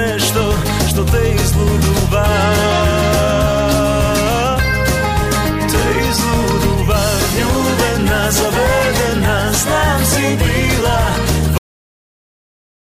nešto što te izluduva Te izluduva na zavedena znam si bila znaje